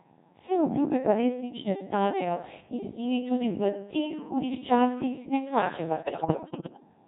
Saj obljube pa res nič ne stanejo in z njimi tudi v teh hudih časih ne kaže varčevati.